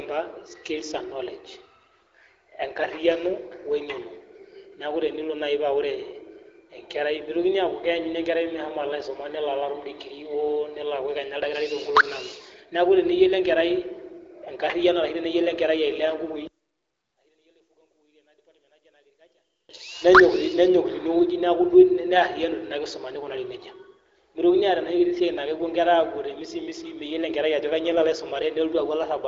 skills and knowledge. Enkariano onkeno. Neeku tenelo naaji paaore enkerai mitokini aaku keanyuni enkerai meshomo alaisuma nelo aloaau digirii oo nelo alaaku kenyake oldalkitari toonkolinki naponu. Neeku teneyiolo enkerai tenkariyiano arashu teneyiolo enkerai ailea inkukukui ashu teneyiolo aifuga inkukukui tena department naaji naake ene agriculture, nenyok toi neeku ariyia teina kisuma aiko nejia. Mitokini aaku keetai enoshi kiti siai naa kepuo inkera apuo temisimisi, meyiolo enkerai ajo kanyio elo aisuma nelotu aaku olarabak